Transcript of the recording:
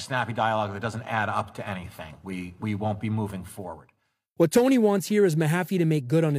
snappy dialogue that doesn't add up to anything. We, we won't be moving forward. What Tony wants here is Mahaffey to make good on